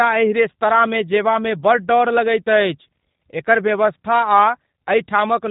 एहि रेस्तराँमे जयबामे बड़ डर लगैत अछि। एकर व्यवस्था आ एहिठामक